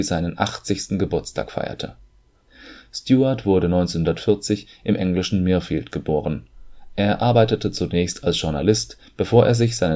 seinen 80. Geburtstag feierte. Stewart wurde 1940 im englischen Mirfield geboren. Er arbeitete zunächst als Journalist, bevor er sich seinen